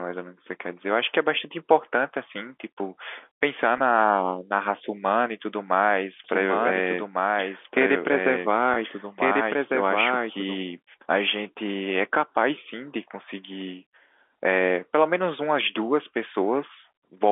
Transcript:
mais ou menos o que você quer dizer. Eu acho que é bastante importante, assim, tipo, pensar na, na raça humana e tudo mais, pra, é, querer preservar e tudo mais. Eu acho que a gente é capaz, sim, de conseguir. é, pelo menos umas duas pessoas